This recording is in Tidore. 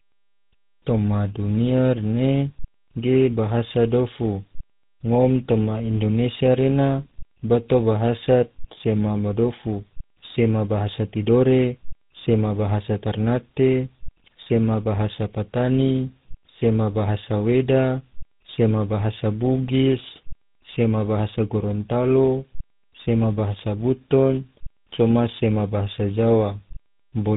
Toma dunia ne ge bahasa dofu ngom toma indonesia re na bato bahasa sema ma dofu, sema bahasa tidore, sema bahasa ternate, sema bahasa patani, sema bahasa weda, sema bahasa bugis, semahasa gorontalo, sema bahasa buton, coma sema jawa bolo